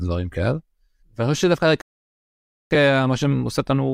ודברים כאלה. ואני חושב שדווקא הרקעים אה, מה שעושה אותנו